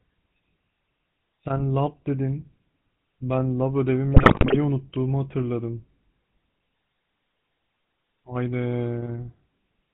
sen lab dedin. Ben lab ödevimi yapmayı unuttuğumu hatırladım. Haydi.